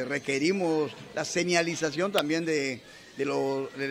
requerimos, la señalización también de, de, los,